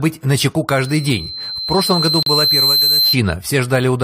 быть на чеку каждый день. В прошлом году была первая годовщина, все ждали